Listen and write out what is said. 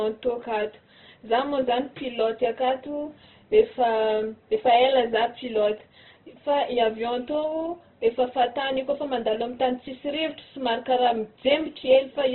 atô akato! Za moa zany pilote akato efa efa ela za pilote, fa i avion tô o efa fatany i kaofa mandalo am'tany tsisy rivotra somary karaha mijembitra hely fa